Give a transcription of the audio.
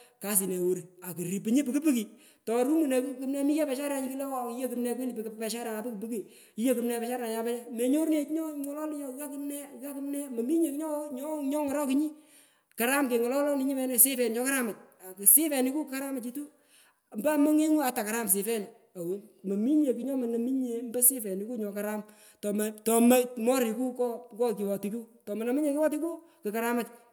kasine lowur akuriponyi puki puki torumuno kugh mumne yighoi biasharenyi puki puki yighoi kumne menyorunenyi chi ngolenenunyi nyoghagha kumne gha kumne mominye kugh nyongorokung karam kengo lorenunyi wena sifen chokaramach akusi ku karamachitu mpo mongengu ata karam sifenu owoi mominye kugh nyomonomunyinye mpo sifeniku nyok tomomoriku ngo king’otiku tomonominyinye kighe kukaramach